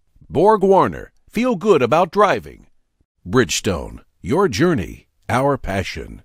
Borg Warner. Feel good about driving. Bridgestone. Your journey. Our passion.